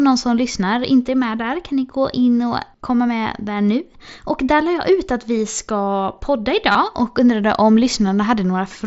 någon som lyssnar inte är med där kan ni gå in och komma med där nu. Och där la jag ut att vi ska podda idag och undrade om lyssnarna hade några